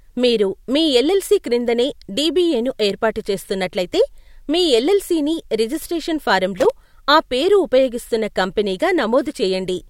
మీరు మీ ఎల్ఎల్సి క్రిందనే డిబిఎ ను ఏర్పాటు చేస్తున్నట్లయితే, మీ ఎల్ఎల్సిని రిజిస్ట్రేషన్ ఫారంలో ఆ పేరు ఉపయోగిస్తున్న కంపనీగా నమోదు చేయండి.